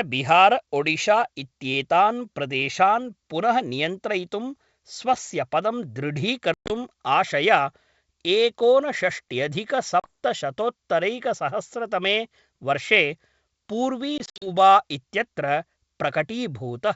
बङ्गालबिहारओडिशा इत्येतान् प्रदेशान् पुनः नियन्त्रयितुं स्वस्य पदं दृढीकर्तुम् आशया एकोनषष्ट्यधिकसप्तशतोत्तरैकसहस्रतमे वर्षे पूर्वीसूबा इत्यत्र प्रकटीभूतः।